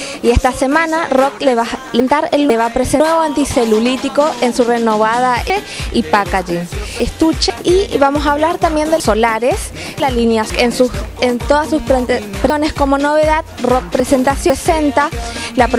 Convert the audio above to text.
y esta semana Rock le va, a presentar el nuevo anticelulítico en su renovada estuche y packaging. Y vamos a hablar también de la línea Solares en, todas sus presentaciones. Como novedad, Rock presenta la